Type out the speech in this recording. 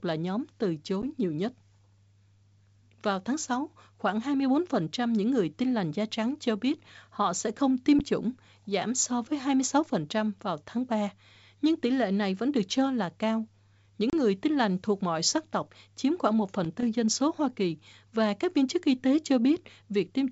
là nhóm từ chối nhiều nhất. Vào tháng 6, khoảng 24% những người tin lành da trắng cho biết họ sẽ không tiêm chủng, giảm so với 26% vào tháng 3, nhưng tỷ lệ này vẫn được cho là cao những người tin lành thuộc mọi sắc tộc chiếm khoảng một phần tư dân số Hoa Kỳ và các viên chức y tế cho biết việc tiêm